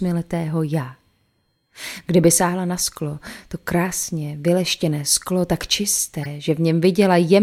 osmiletého já. Kdyby sáhla na sklo, to krásně vyleštěné sklo, tak čisté, že v něm viděla